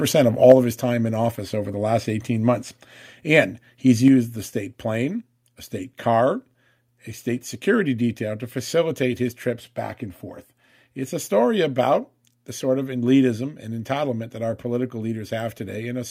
of all of his time in office over the last 18 months. And he's used the state plane, a state car, a state security detail to facilitate his trips back and forth. It's a story about the sort of elitism and entitlement that our political leaders have today and a